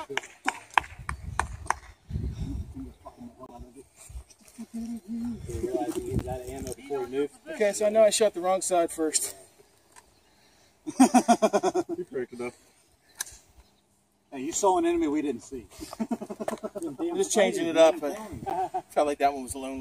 Fuck! Fuck! he was of ammo before we move. Okay, so I know I shot the wrong side first. You're correct enough. Hey, you saw an enemy we didn't see. I'm just changing it up. I felt like that one was lonely